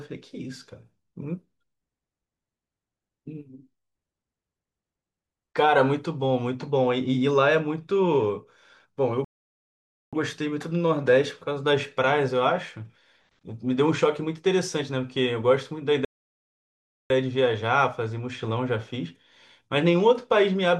falei, que isso, cara? Hum. Cara, muito bom, muito bom. E, e lá é muito. Bom, eu gostei muito do Nordeste por causa das praias, eu acho. Me deu um choque muito interessante, né? Porque eu gosto muito da ideia de viajar, fazer mochilão, já fiz. Mas nenhum outro país me abre